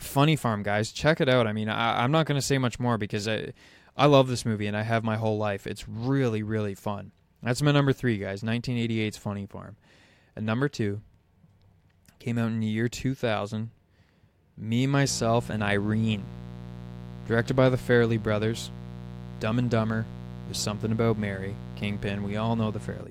funny Farm, guys, check it out. I mean, I, am not going to say much more because I, I love this movie and I have my whole life. It's really, really fun. That's my number three, guys. 1988's Funny Farm. And number two came out in the year 2000. Me, myself, and Irene. Directed by the Farrelly brothers, Dumb and Dumber, There's Something About Mary, Kingpin. We all know the Farrelly